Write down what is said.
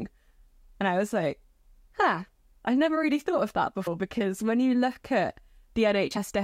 and i was like huh i never really thought of that before because when you look at the nhs